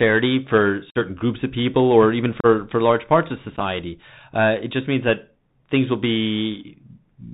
austerity for certain groups of people or even for for large parts of society uh, it just means that things will be